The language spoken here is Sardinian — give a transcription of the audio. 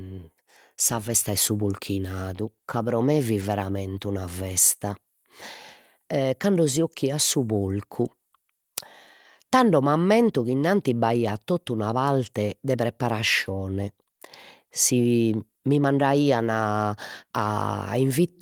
sa festa 'e su polchinadu, ca pro me fit veramente una festa e cando si 'occhiat su porcu, tando m'ammento chi innanti b'aiat tota una parte de preparascione, si mi mandaian a invitare